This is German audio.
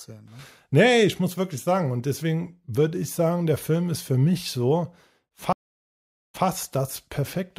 aussehen. Ne? Nee, ich muss wirklich sagen. Und deswegen würde ich sagen, der Film ist für mich so fast das perfekte